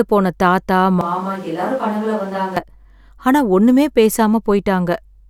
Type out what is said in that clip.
போன தாத்தா, மாமா எல்லாரும் கனவுல வந்தாங்க... ஆனா ஒண்ணுமே பேசாம போய்ட்டாங்க.